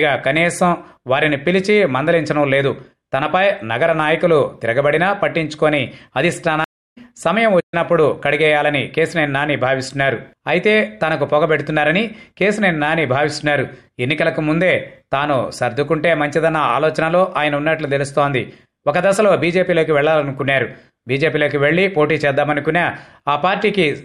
కనీసం వారిని పిలిచి మందలించడం లేదు తనపై నగర నాయకులు తిరగబడినా పట్టించుకొని అధిష్టానాన్ని సమయం వచ్చినప్పుడు కడిగేయాలని కేసినేని నాని భావిస్తున్నారు అయితే తనకు పొగబెడుతున్నారని కేసినేని నాని భావిస్తున్నారు ఎన్నికలకు ముందే తాను సర్దుకుంటే మంచిదన్న ఆలోచనలో ఆయన ఉన్నట్లు తెలుస్తోంది ఒక దశలో బీజేపీలోకి వెళ్లాలనుకున్నారు బీజేపీలోకి వెళ్ళి పోటీ చేద్దామనుకునే ఆ పార్టీకి